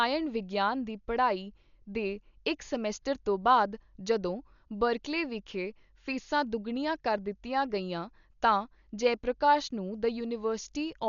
ਰਸਾਇਣ ਵਿਗਿਆਨ ਦੀ ਪੜ੍ਹਾਈ ਦੇ ਇੱਕ ਸਮੈਸਟਰ ਤੋਂ ਬਾਅਦ, ਜਦੋਂ ਬਰਕਲੇ ਵਿਖੇ ਫੀਸਾਂ ਦੁੱਗਣੀਆਂ ਕਰ ਦਿੱਤੀ ਗਈਆ ਤਾਂ ਜੈਪ੍ਰਕਾਸ਼ ਨੂੰ ਦਾ ਯੂਨੀਵਰਸਿਟੀ